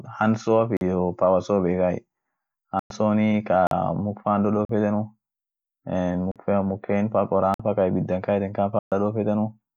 jira, positivit jira, exagoniit jira, iskunii ka bare woni jaa kas isheenu, prescriptioniit jira iskun charekoa aminenii hanfaleai. isunio dandaani won ak chagenuut